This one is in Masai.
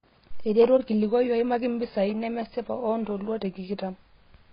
eiterua orkilikuai oimaki mpisai nemsipa oondolai tikitam.